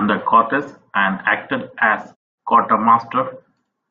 under Cortes, and acted as quartermaster.